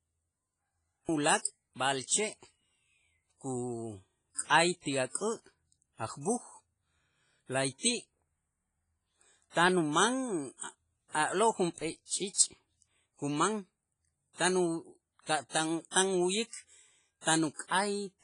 ulaak' b'a'alche' kuk'ay ti ak'ä' ajb'uj la'ayti' tan uman a- a'lo' junp'ee ch'iich' kuman tan u ka' tan tan u'yik tan uk'ay